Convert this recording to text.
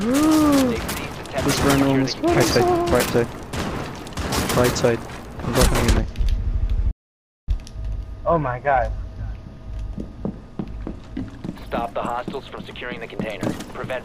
run on. this right side, right side. Right side. I'm blocking you, mate. Oh my god. Stop the hostiles from securing the container. Prevent